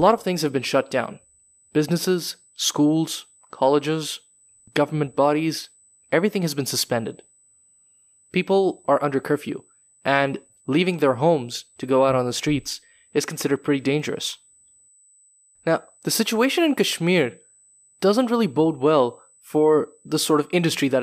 lot of things have been shut down businesses, schools, colleges, government bodies, everything has been suspended. People are under curfew, and leaving their homes to go out on the streets is considered pretty dangerous. Now, the situation in Kashmir doesn't really bode well for the sort of industry that